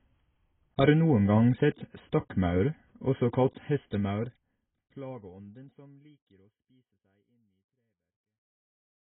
Har du noen gang sett stokkmaur, også kalt hestemaur, plageånden som liker å spise seg inn i treverket?